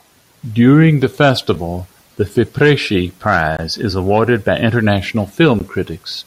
During the festival, the "Fipresci Prize" is awarded by international film critics.